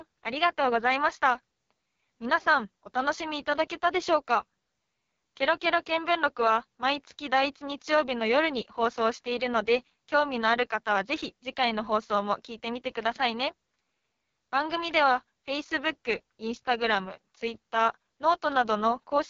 ん、ありがとうございました。皆さん、お楽しみいただけたでしょうかケロケロ見聞録は毎月第1日曜日の夜に放送しているので、興味のある方はぜひ次回の放送も聞いてみてくださいね。番組では Facebook、Instagram、Twitter、ノートなどの公